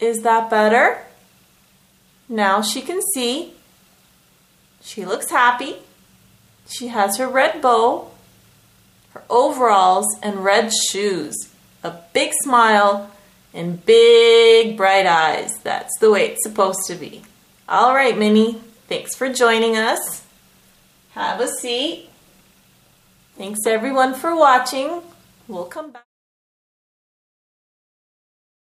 is that better? Now she can see. She looks happy. She has her red bow, her overalls, and red shoes. A big smile and big bright eyes. That's the way it's supposed to be. All right, Minnie, thanks for joining us. Have a seat. Thanks everyone for watching. We'll come back with more surprise eggs next time.